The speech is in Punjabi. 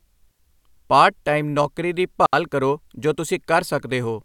ਪਾਰਟ ਟਾਈਮ ਨੌਕਰੀ ਦੀ ਭਾਲ ਕਰੋ ਜੋ ਤੁਸੀਂ ਕਰ ਸਕਦੇ ਹੋ।